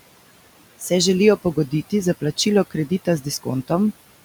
Se želijo pogoditi za plačilo kredita z diskontom?